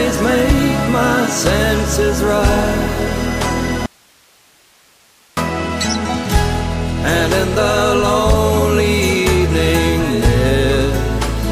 senses right And in the lonely evening